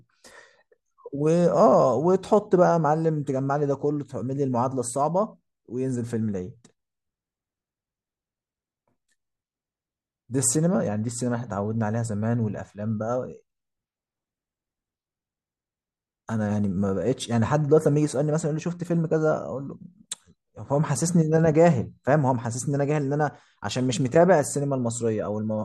واه وتحط بقى يا معلم تجمع لي ده كله تعمل لي المعادلة الصعبة وينزل فيلم العيد دي السينما يعني دي السينما احنا اتعودنا عليها زمان والافلام بقى انا يعني ما بقتش يعني حد دلوقتي لما يجي يسألني مثلا يقول لي شفت فيلم كذا اقول له يعني هو محسسني ان انا جاهل فاهم هو محسسني ان انا جاهل ان انا عشان مش متابع السينما المصريه او الم-